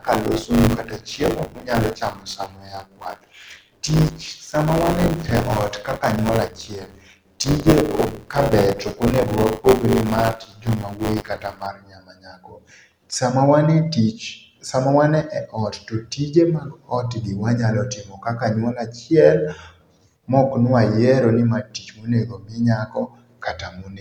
kalosonu kata chiemo munyalo chamo sama ua kwath. Tich sama wan eot kaka anyuola achiel, tije ok kaber to ok onego wapog nimae mar joma wuoyi kata mar joma nyako. Sama wan etich sama wan eot to tije mag otgi wanyalo timo kaka anyuola achiel maok ni wayiero nimae tich monego mi nyako kata monego